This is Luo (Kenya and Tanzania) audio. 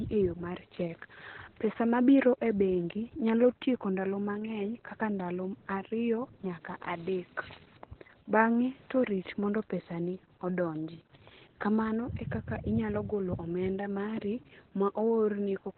e yo mar cheque. Pesa mabiro e bengi, nyalo tieko ndalo mang'eny kaka ndalo ariyo nyaka adek. Bang'e to rit mondo pesa ni odonji. Kamano ekaka inyalo golo omenda mari ma oorni